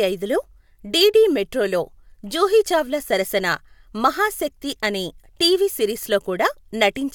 ఐదులో డీడీ మెట్రోలో జూహీ చావ్లా సరసన మహాశక్తి అనే టీవీ సిరీస్లో కూడా నటించాడు.